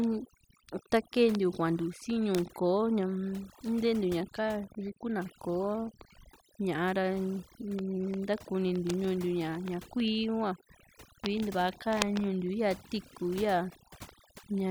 ta kee ntiu kuantiu sii´n ñuu kò´o ñaa-m ntee ntiu ña ka yuku na kò´o ña´ra nta´kuni ntiu ñuu ntiu ña kuíí hua vii ntuuva ka ñuu ntiu ya tiikú ya, ña